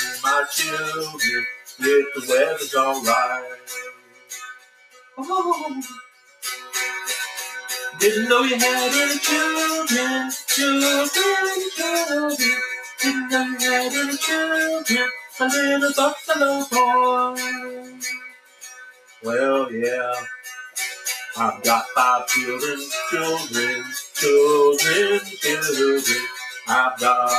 bring my children if the weather's alright. Oh, didn't know you had any children, children, children. Didn't know you had any children, my little buffalo boy. Well, yeah, I've got five children, children. Children, children, I've got